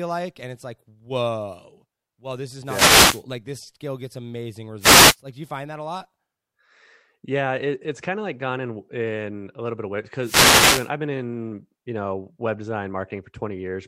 like, and it's like, whoa, well, this is not yeah. old school. Like this skill gets amazing results. Like, do you find that a lot? Yeah, it, it's kind of like gone in in a little bit of ways because so I've been doing I've been in you know web design marketing for 20 years,